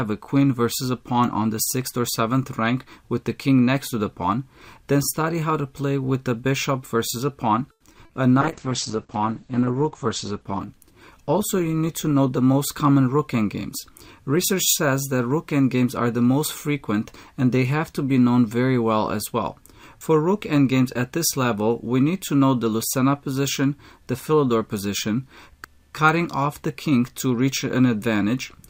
a queen versus a pawn on the 6th or 7th rank with the king next to the pawn. Then study how to play with a bishop versus a pawn, a knight versus a pawn, and a rook versus a pawn. Also, you need to know the most common rook endgames. Research says that rook endgames are the most frequent and they have to be known very well as well. For rook endgames at this level, we need to know the Lucena position, the Philidor position, cutting off the king to reach an advantage,